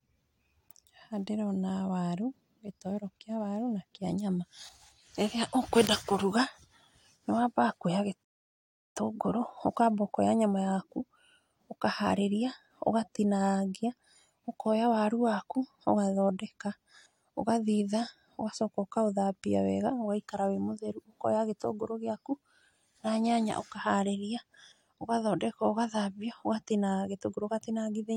Haha ndĩrona waru, gĩtowero kĩa waru na kĩa nyama, rĩrĩa ũkwenda kũruga nĩ wambaga kuoya gĩtũngũrũ ũkamba ũkoya nyama yaku, ũkaharĩrĩria ũkatinangia, ũkoya waru waku ũgathondeka, ũgathitha ũgacoka ũkaũthambia wega ũgaikara wĩ mũtheru, ũkoya gĩtũngũrũ gĩaku na nyanya ũkaharĩrĩria, ũgathondeka ũgathambia ũgati gĩtũngũrũ ũgatinangia